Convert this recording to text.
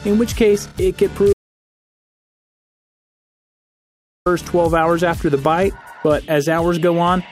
in which case it could prove first 12 hours after the bite, but as hours go on,